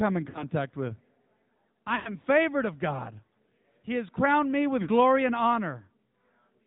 come in contact with. I favored of God. He has crowned me with glory and honor.